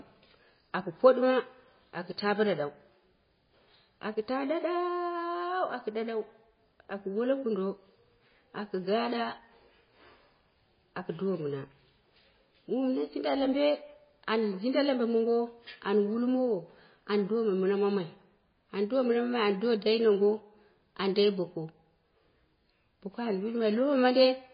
aka poɗuma ta bo ɗa ɗau, aka ta ɗa ɗa- yau, aliɨ ɗaɗan, aku wolo pundo, aku gaɗa, aku do mɨ na, mumu na jinde labe an tinda labe mongo, an yulmowo, an doma mɨna mammai, ando mɨna mamai an do dai nongo, an dai boko, boko an bɨɗima lo ma mandai?